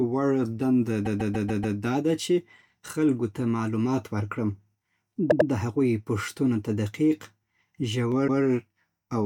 وړ دنده دا ده چې خلکو ته معلومات ورکړم، د هغوی پوښتنو ته دقیق، ژور او